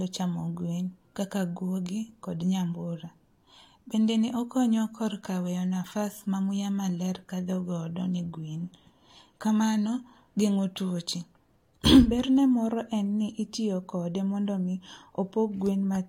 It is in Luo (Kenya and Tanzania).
chamo gwen kaka guogi kod nyambura. Bende ne okonyo korka weyo nafas ma muya maler kadhogodo ne gwen, kamano geng'o tuoche. Ber ne moro en ni itiyo kode mondo omi opog gwen